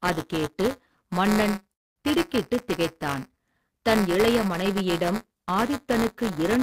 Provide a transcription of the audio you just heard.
அது கேட்டு மன்னன் திடுக்கிட்டுத் திகைத்தான் தன் இளைய மனைவியிடம் ஆதித்தனுக்கு இரண்டு